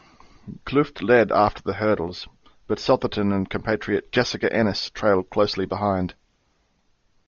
Klüft led after the hurdles, but Sotherton and compatriot Jessica Ennis trailed closely behind.